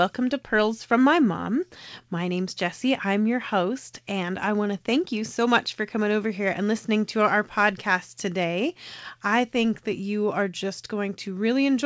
welcome to Pearls from My Mom. My name's Jessie. I'm your host, and I want to thank you so much for coming over here and listening to our podcast today. I think that you are just going to really enjoy